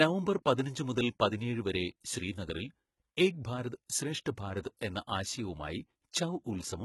November പതിനഞ്ച് മുതൽ പതിനേഴ് വരെ ശ്രീനഗറിൽ ഏക് ഭാരത് ശ്രേഷ്ഠ ഭാരത് എന്ന ആശയവുമായി ഛൗ ഉത്സവം